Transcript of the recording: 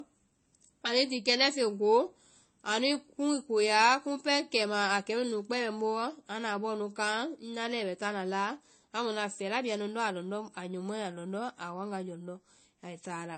anuĩ ti kɛndɛ́ feŋ koo anu kuŋ i koo yáa, kumu pɛɛ kɛima a kɛ mɛnu kpɛɛ bɛ ŋ booɔ, anda a bɔɔ nu kãhã, ŋna leŋɛ bɛ táa na láa amu ŋna a fɛla bia nu ŋndɔ a lɔndɔ́ a yɔmɔɛ a lɔndɔ́ awanga a lɔndɔ́. Ai táa a la,